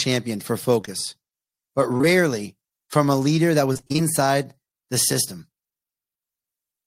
championed for focus, but rarely from a leader that was inside the system.